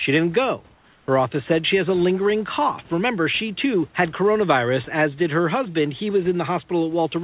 She didn't go. Her office said she has a lingering cough. Remember, she too had coronavirus, as did her husband. He was in the hospital at Walter